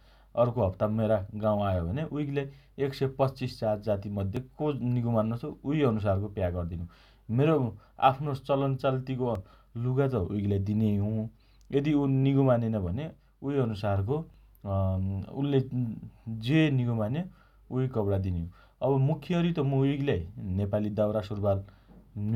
अर्को हप्ता मेरा गाउँ आयो भने उइगीलाई १२५ जातजातीमध्ये को निगो मान्ने छ उई अनुसारको प्याक अरिदिने हुँ । मेरो आफ्नो चलनचल्तिको लुगा उइगीलाई दिनेइ हुँ । यदि उ निगो मोनन भने उही अनुसारको अँ उल्ले जे निगो मान्यो उही कपणा दिने हुँ । अब मुख्यअरि मु उइगीलाई नेपाली दाउरा सुरुवाल